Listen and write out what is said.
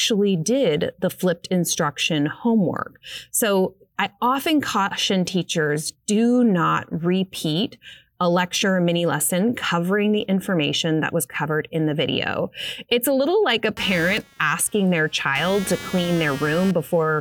actually did the flipped instruction homework. So I often caution teachers do not repeat a lecture or mini lesson covering the information that was covered in the video. It's a little like a parent asking their child to clean their room before